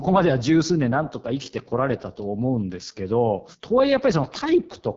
こまでは十数年なんとか生きてこられたと思うんですけど、とはいえやっぱりそのタイプと